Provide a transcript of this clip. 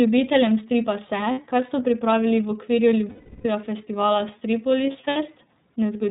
ljubiteljem stripa se, kar so pripravili v okviru ljubljanskega festivala Stripolisfest, ne